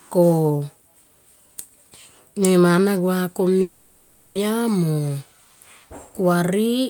Koyo ko ne mana gua komia mo kuari